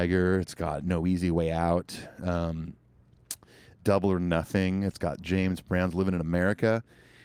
Tiger. It's got No Easy Way Out. Um, Double or Nothing. It's got James Brown's Living in America.